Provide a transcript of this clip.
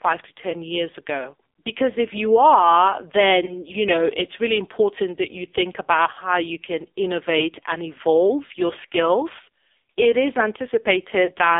five to 10 years ago? Because if you are, then, you know, it's really important that you think about how you can innovate and evolve your skills. It is anticipated that